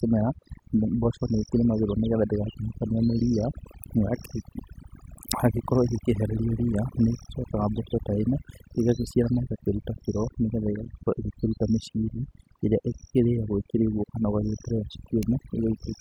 gũkĩmera mboco, nĩ ĩkĩrĩmagĩrwo nĩgetha ndĩgakĩhobanĩrio nĩ ria, na yagĩkorwo ĩgĩkĩehererio ria, nĩ ĩgĩcokaga mboco ta ĩno ĩgagĩciara na ĩgakĩruta kĩro, nĩgetha ĩgagĩkorwo ĩgĩkĩruta mĩciri, ĩrĩa ĩgĩkĩrĩagwo ikĩrĩ ũguo kana ũgagĩeterera cikĩũme igĩtuĩke